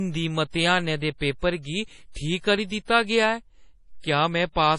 मतेहानै दे पेपर गी ठीक करी दित्ता गेआ ऐ? क्या में पास